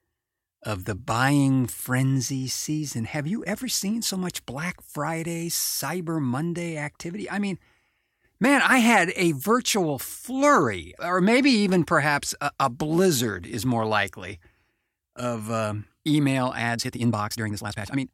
of the buying frenzy season. Have you ever seen so much Black Friday, Cyber Monday activity? I mean, man, I had a virtual flurry, or maybe even perhaps a, a blizzard is more likely, of um, email ads hit the inbox during this last patch. I mean,